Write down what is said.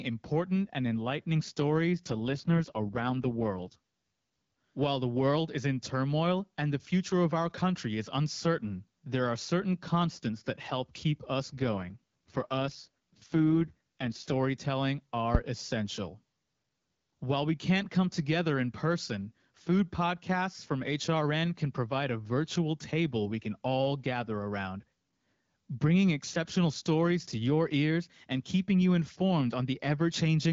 important and enlightening stories to listeners around the world. While the world is in turmoil and the future of our country is uncertain, there are certain constants that help keep us going. For us, food and storytelling are essential. While we can't come together in person, food podcasts from HRN can provide a virtual table we can all gather around bringing exceptional stories to your ears and keeping you informed on the ever changing